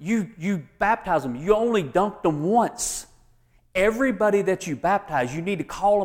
you you baptize them, you only dunked them once. Everybody that you baptize, you need to call